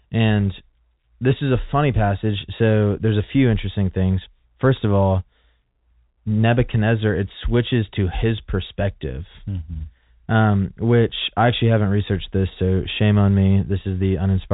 and this is a funny passage. So there's a few interesting things first of all, Nebuchadnezzar, it switches to his perspective, mm-hmm. um, which I actually haven't researched this, so shame on me. This is the uninspired